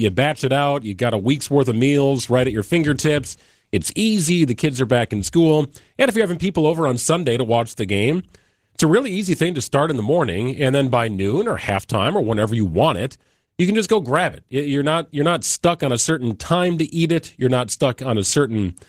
batch it out, you got a week's worth of meals right at your fingertips. It's easy. The kids are back in school. And if you're having people over on Sunday to watch the game, it's a really easy thing to start in the morning. And then by noon or halftime or whenever you want it, you can just go grab it. You're not, you're not stuck on a certain time to eat it. You're not stuck on a certain